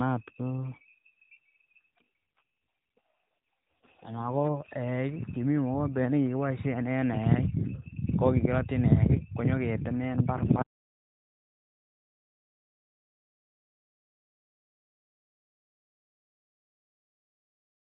ana ot ko eik kimii mogombet nekikiboisien en eik ko kikiroyin eik konyoketemen mbar [pause [pause]]